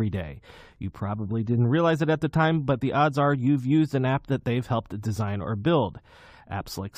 day. You probably didn't realize it at the time, but the odds are you've used an app that they've helped design or build. Apps like